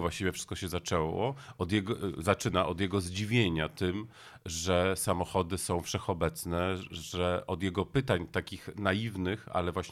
właściwie wszystko się zaczęło. Od jego, zaczyna od jego zdziwienia tym, że samochody są wszechobecne, że od jego pytań takich naiwnych, ale właśnie